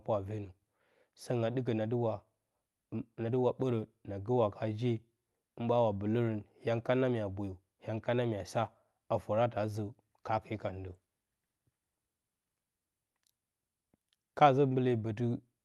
pwa a venə. Səngɨn a dɨkə na dɨwa, na dɨ wa ɓərə gə na gə waka jee hɨn ɓawa bɨlərən, yang kana mya boyə, yang kana mya sa, a fəra taa zə kaake kan də. Ka zə gbɨle bətɨ